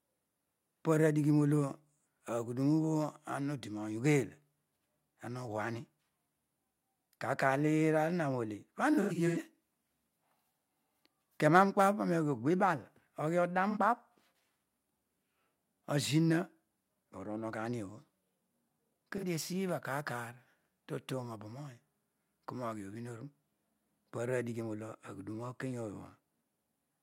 paruadigni nolo ughuduru olo udinooy ughel ana ugbuani kaai uli iraar zina nole pana odighi ole kiana mukpabh azina uruongho ahh obho keduo esibha kaai kaai to tom obonony konoghi oburu oru baru adighinolo oghudu okeooy obho